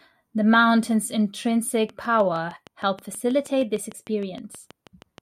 the mountain's intrinsic power help facilitate this experience.